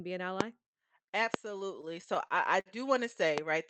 be an ally Absolutely. So I, I do want to say, right,